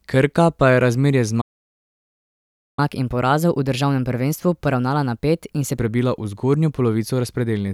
Krka pa je razmerje zmag in porazov v državnem prvenstvu poravnala na pet in se prebila v zgornjo polovico razpredelnice.